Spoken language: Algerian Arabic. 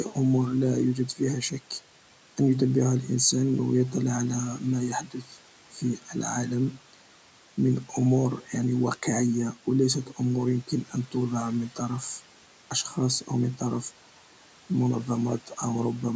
أمور لا يوجد فيها شك أن يتابعها الانسان و يطلع على ما يحدث في العالم من امور واقعية و ليست أموريعني يمكن أن توضع من طرف أشخاص أو من طرف منظمات أو